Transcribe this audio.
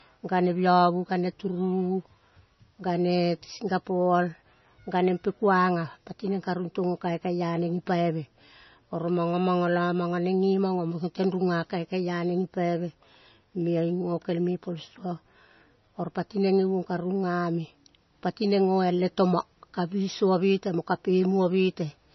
gane biovu, gane turuvu gane-e singapo ol gane pe kuang ah. Pati neng ka rung tong o-kaikai ah neng gipaive, oro manga manga lo mango neng ge mango neng teng runga kaikai ah aneng gipaive meo i gokel me ipo el stoa. Oro patineng ge uong, ka runga me. Pati neng goel le tomo ka biso bete, ka pemuo bete,